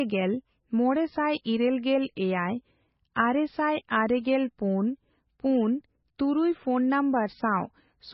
ᱜᱮᱞ, ᱢᱚᱲᱮ ᱥᱟᱭ ᱤᱨᱟᱹᱞ ᱜᱮᱞ ᱮᱭᱟᱭ, ᱟᱨᱮ ᱥᱟᱭ ᱟᱨᱮ ᱜᱮᱞ ᱯᱩᱱ ,ᱯᱩᱱ ,ᱛᱩᱨᱩᱭ ᱯᱷᱚᱱ ᱱᱚᱢᱵᱚᱨ ᱥᱟᱶ